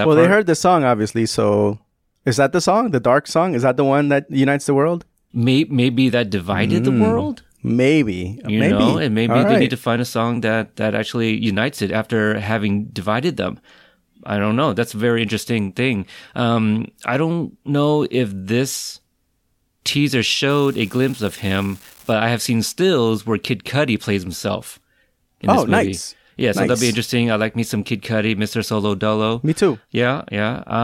well, part. they heard the song obviously. So, is that the song, the dark song? Is that the one that unites the world? Maybe, maybe that divided mm, the hmm. world. Maybe, you maybe. know, and maybe All they right. need to find a song that that actually unites it after having divided them. I don't know. That's a very interesting thing. Um, I don't know if this Teaser showed a glimpse of him, but I have seen stills where Kid Cudi plays himself. In oh, this movie. nice. Yeah, nice. so that'll be interesting. I like me some Kid Cudi, Mr. Solo Dolo. Me too. Yeah, yeah.